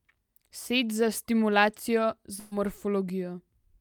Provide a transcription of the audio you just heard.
Set za stimulacijo, za morfologijo.